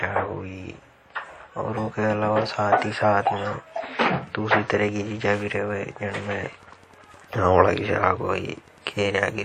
शाक, और उनके अलावा साथ ही साथ तूसी तरह की जीजा भी रहे हैं, जब मैं नावला की शाक खेरा की